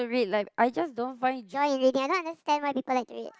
to read like I just don't find joy in reading I don't understand why people like to read